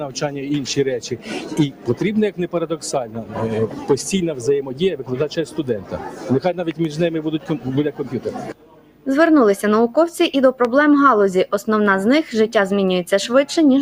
навчання і інші речі. І потрібна, як не парадоксально, е, постійна взаємодія викладача і студента. Нехай навіть між ними будуть буде комп'ютер. Звернулися науковці і до проблем галузі. Основна з них життя змінюється швидше ніж